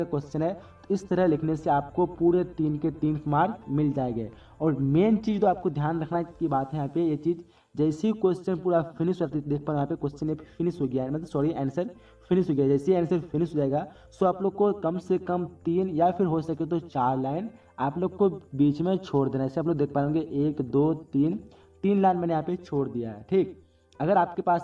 का क्वेश्चन है तो इस तरह लिखने से आपको पूरे तीन के तीन मार्क मिल जाएंगे और मेन चीज़ जो तो आपको ध्यान रखना की बात है यहाँ पे ये चीज़ जैसे ही क्वेश्चन पूरा फिनिश होता देख पा यहाँ पे क्वेश्चन ये फिनिश हो गया है मतलब सॉरी आंसर फिनिश हो गया जैसे ही आंसर फिनिश हो जाएगा सो आप लोग को कम से कम तीन या फिर हो सके तो चार लाइन आप लोग को बीच में छोड़ देना ऐसे आप लोग देख पाएंगे एक दो तीन तीन लाइन मैंने यहाँ पे छोड़ दिया है ठीक अगर आपके पास